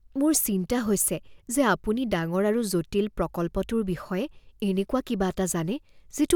মোৰ চিন্তা হৈছে যে আপুনি ডাঙৰ আৰু জটিল প্ৰকল্পটোৰ বিষয়ে এনেকুৱা কিবা এটা জানে যিটো